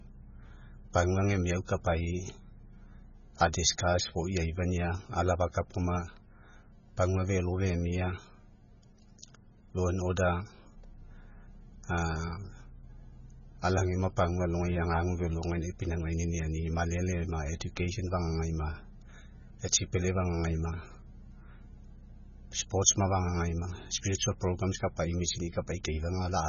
pagua ega miau, kapai a foui aifonia, ala falaoma, agua velo femia, ala'afgeoma pagua alogai agu velo, gainai pinaugai niniani'i, malele ma, fagagai ma, otsipele fagagai ma, fagagai ma, kapai mitsini, kapai keifaga la.